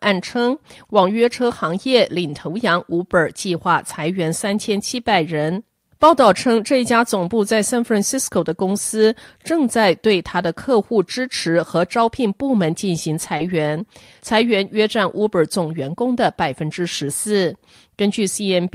案称，网约车行业领头羊 Uber 计划裁员三千七百人。报道称，这家总部在 San Francisco 的公司正在对他的客户支持和招聘部门进行裁员，裁员约占 Uber 总员工的百分之十四。根据